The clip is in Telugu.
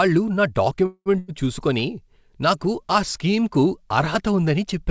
వాళ్ళు నా డాక్యుమెంట్లు చూసుకొని, నాకు ఆ స్కీమ్కు అర్హత ఉందని